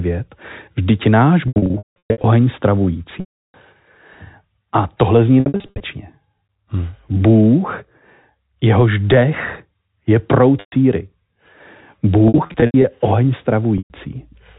vždyť náš Bůh je oheň stravující. A tohle zní nebezpečně. Hmm. Bůh, jehož dech je prout síry. Bůh, který je oheň stravující.